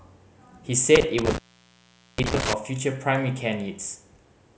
he said future primary care needs